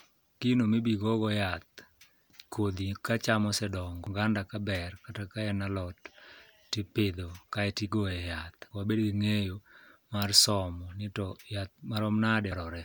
gino mibigogo yath kodhi kacham osedongo oganda kaber kata ka en alot tipidho kaeto igoye yath nyaka wabed gi ng'eyo mar somo ni to yath marom nade madwarore.